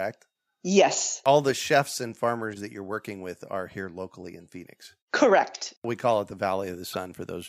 correct? Yes. All the chefs and farmers that you're working with are here locally in Phoenix. Correct. We call it the Valley of the Sun for those